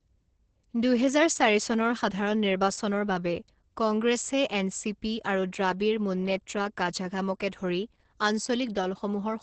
দুহেজাৰ চাৰি চনৰ সাধাৰণ নিৰ্বাচনৰ বাবে, কংগ্ৰেছে এনচিপি আৰু দ্ৰাবিড় মুন্নেত্ৰা কাঝাগমকে ধৰি আঞ্চলিক দলসমূহৰ